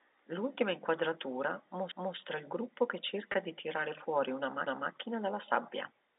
L'ultima inquadratura mostra il gruppo che cerca di tirare fuori una macchina dalla sabbia.